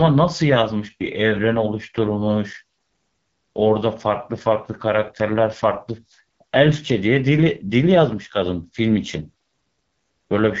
Ama nasıl yazmış bir evren oluşturmuş orada farklı farklı karakterler farklı elfçe diye dili, dili yazmış kadın film için. Böyle bir